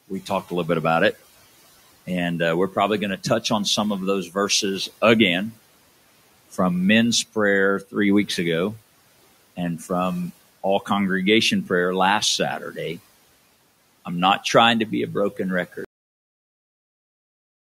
we talked a little bit about it. And uh, we're probably going to touch on some of those verses again from men's prayer three weeks ago and from all congregation prayer last Saturday. I'm not trying to be a broken record